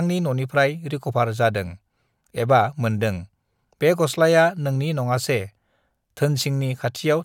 ननिफ्राय रिकभार जादों एबा मोन्दों बे गस्लाया नोंनि नङासे धोनसिंनि खाथियाव